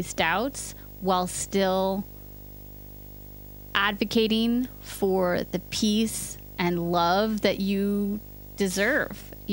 doubts while still advocating for the peace and love that you deserve,